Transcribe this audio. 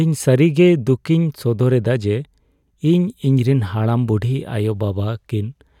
ᱤᱧ ᱥᱟᱹᱨᱤ ᱜᱮ ᱫᱩᱠᱤᱧ ᱥᱚᱫᱚᱨ ᱮᱫᱟ ᱡᱮ ᱤᱧ ᱤᱧᱨᱮᱱ ᱦᱟᱲᱟᱢᱼᱵᱩᱰᱷᱤ ᱟᱭᱳᱼᱵᱟᱵᱟ ᱠᱤᱱ